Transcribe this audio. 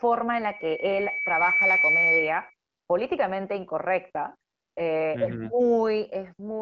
forma en la que él trabaja la comedia, políticamente incorrecta, eh, muy, es